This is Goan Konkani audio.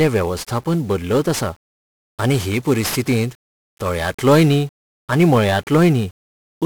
वेवस्थापन बदलत आसा, आनी हे परिस्थितींत तळयांतलोय न्ही आनी मळयांतलोय न्ही